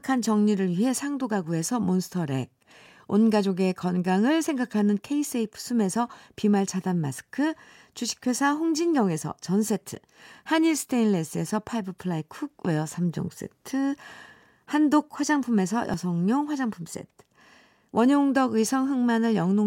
정리를 위해 상도 가구에서 몬스터렉, 온 가족의 건강을 생각하는 케이세이프 숨에서 비말 차단 마스크, 주식회사 홍진경에서 전 세트, 한일 스테인레스에서 파이브 플라이 쿡웨어 3종 세트, 한독 화장품에서 여성용 화장품 세트, 원용덕 의성 흑마늘 영농조합